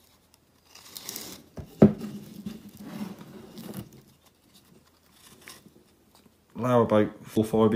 Allow about four or five